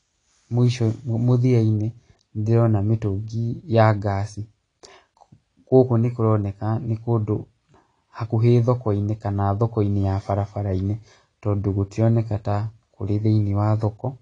mũico mũthia-inĩ, nĩ ndĩrona mĩtũngi ya ngasi , gũkũ nĩ kũroneka nĩ kũndũ hakuhĩ thoko-inĩ, kana thoko-inĩ ya barabara-inĩ, tondũ gũtironeka ta kũrĩ thĩiniĩ wa thoko